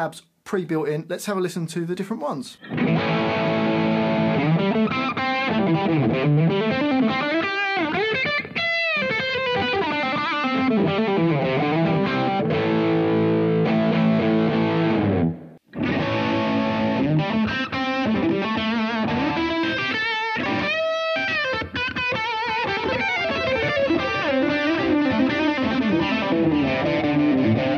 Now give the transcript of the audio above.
cabs pre-built in. Let's have a listen to the different ones.